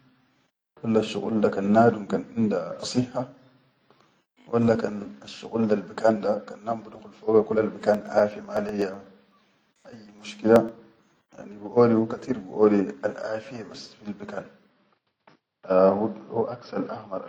walla kan asshuqul da kan nadum kan inda sihha, asshuqul da albikan da kan nadum bidukhu foga kula albikan afe maleyya ayyi mushkila, yanibiʼori hu kateer biʼoril alafiye bas fil bikan hu aksal ahmar